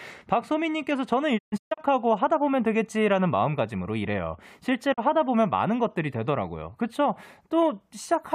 박소민님께서 저는 일단 시작하고 하다 보면 되겠지라는 마음가짐으로 일해요. 실제로 하다 보면 많은 것들이 되더라고요. 그쵸? 또 시작하면